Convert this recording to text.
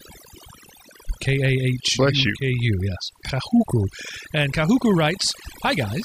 K A H U K U, yes, Kahuku. And Kahuku writes Hi, guys.